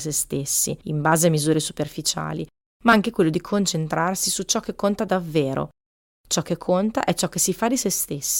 se stessi in base a misure superficiali, ma anche quello di concentrarsi su ciò che conta davvero. Ciò che conta è ciò che si fa di se stessi.